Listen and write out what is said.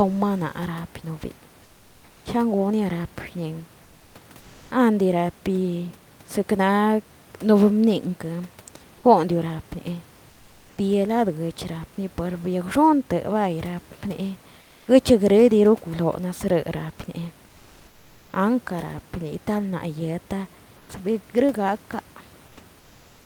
manarapi shangon niarapi, andirapi sekna niomni gondorapne, diela gocherap ni to biagxontoneireꞌ gochegreri okulona segnapre, ankara pneta nayeta sebrigak kaꞌ,